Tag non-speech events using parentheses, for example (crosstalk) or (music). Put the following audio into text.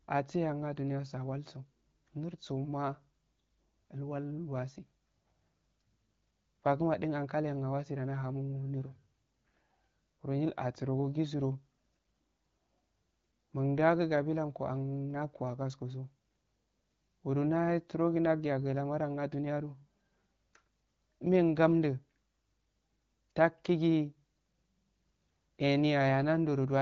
Ah tiyama duniya su awwal so nirggoma ilwalungowasi faguma dun ankal hen awagi da ndahamo niro niro asuro go gigudoh (unintelligible) surogi ndaw yagu namaren duniya mumeh ngamdu takgigi eni ayanandoro don